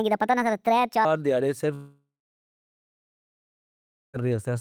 کی پتا نا سا تہ ترہ چار دیاڑے صرف کرنے آستہ اسا